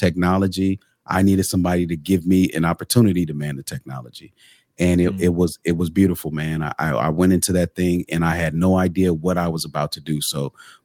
technology. I needed somebody to give me an opportunity to man the technology. And it, mm. it was it was beautiful, man. I, I went into that thing and I had no idea what I was about to do. So